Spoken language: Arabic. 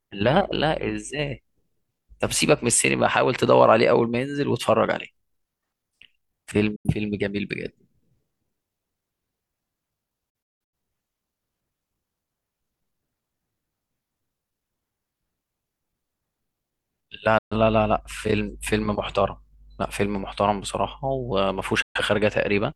لا لا ازاي طب سيبك من السينما حاول تدور عليه اول ما ينزل واتفرج عليه فيلم فيلم جميل بجد لا لا لا لا فيلم فيلم محترم لا فيلم محترم بصراحة وما فيهوش خارجة تقريبا